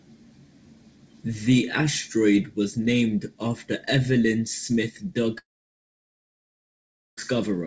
The asteroid was named after Evelyn Smith Dugan, discoverer.